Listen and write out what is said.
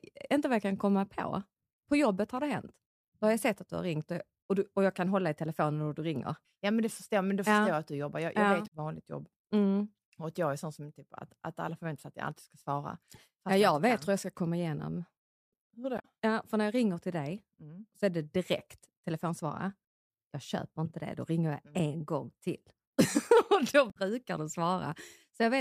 är inte vad jag kan komma på. På jobbet har det hänt. Då har jag sett att du har ringt och, och, du, och jag kan hålla i telefonen och du ringer. Ja, men det förstår, men det förstår ja. jag att du jobbar. Jag, jag ja. vet vanligt jobb. Mm. Och att jag är sån som typ att, att alla förväntar sig att jag alltid ska svara. Ja, jag, jag vet hur jag ska komma igenom. Hur Ja, för när jag ringer till dig mm. så är det direkt telefonsvara. Jag köper inte det, då ringer jag mm. en gång till. och då brukar den svara. Så jag vet